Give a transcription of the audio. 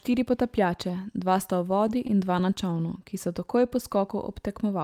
štiri potapljače, dva sta v vodi in dva na čolnu, ki so takoj po skoku ob tekmovalcu.